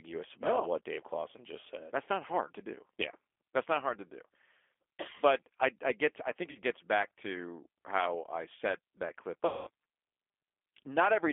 ambiguous about no. what Dave Clawson just said. That's not hard to do. Yeah. That's not hard to do but I, I get to, I think gets back to how I set that clip Not every